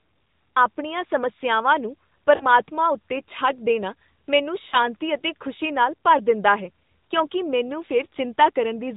ਆਪਣੀਆਂ ਸਮੱਸਿਆਵਾਂ ਨੂੰ ਪ੍ਰਮਾਤਮਾ ਉੱਤੇ ਛੱਡ ਦੇਣਾ ਮੈਨੂੰ ਸ਼ਾਂਤੀ ਅਤੇ ਖ਼ੁਸ਼ੀ ਨਾਲ ਭਰ ਦਿੰਦਾ ਹੈ ਕਿਉਂਕਿ ਮੈਨੂੰ ਫਿਰ ਚਿੰਤਾ ਕਰਨ ਦੀ